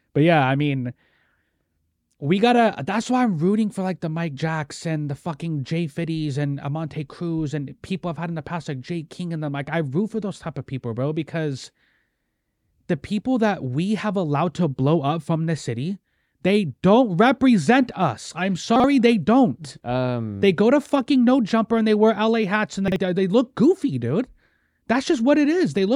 but yeah, I mean we gotta that's why I'm rooting for like the Mike Jacks and the fucking Jay Fitties and Amonte Cruz and people I've had in the past like Jay King and them. Like I root for those type of people, bro, because the people that we have allowed to blow up from the city, they don't represent us. I'm sorry they don't. Um they go to fucking no jumper and they wear LA hats and they they look goofy, dude. That's just what it is. They